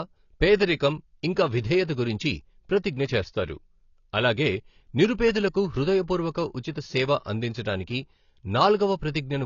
పేదరికం ఇంకా విధేయత గురించి ప్రతిజ్ఞ చేస్తారు, అలాగే నిరుపేదలకు హృదయపూర్వక ఉచిత సేవ అందించడానికి నాల్గవ ప్రతిజ్ఞను